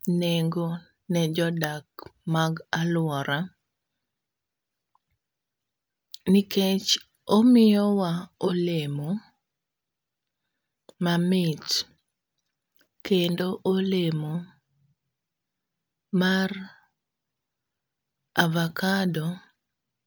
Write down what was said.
nengo ne jodak mag alwora nikech omiyowa olemo mamit kendo olemo mar avakado.